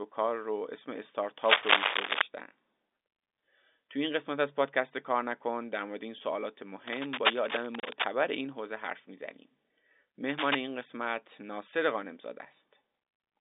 و کار رو اسم استارتاپ رو روش گذاشتن تو این قسمت از پادکست کار نکن در مورد این سوالات مهم با یه آدم معتبر این حوزه حرف میزنیم مهمان این قسمت ناصر قانمزاده است